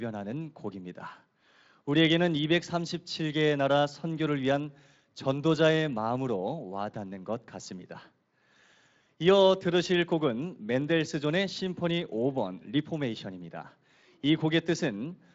대변하는 곡입니다. 우리에게는 237개의 나라 선교를 위한 전도자의 마음으로 와닿는 것 같습니다. 이어 들으실 곡은 맨델스존의 심포니 5번 리포메이션입니다. 이 곡의 뜻은